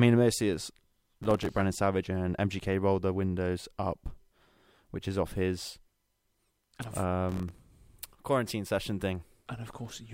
mean, mostly it's Logic, Brandon Savage, and MGK roll the windows up, which is off his um, quarantine session thing. And of course,